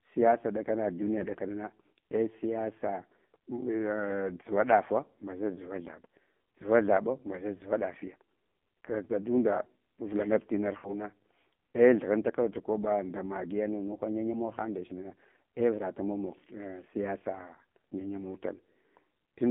siyasa ɗaɗana, duniya ɗakanana ei siyasa a dʒuva ɗafa mbaʒach dʒuva thab, dʒuva thaɓa mbaʒach dʒuva ɗafiya. Dadunda vulana tnarhuna, ei thughantaka tu kwaɓa nda maggiya nunuhana nyannyama ham nda nech nana, ei vuratamawa mog tsiyaba nya nyamautal, tunda